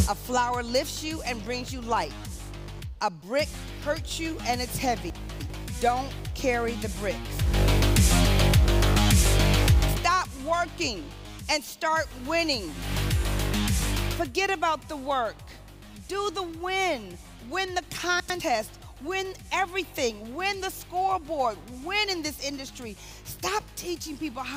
A flower lifts you and brings you light. A brick hurts you and it's heavy. Don't carry the bricks. Stop working and start winning. Forget about the work. Do the win win the contest, win everything, win the scoreboard, win in this industry. Stop teaching people how